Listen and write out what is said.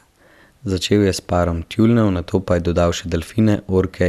Začel je s parom tjulnjev, nato pa dodal še delfine, orke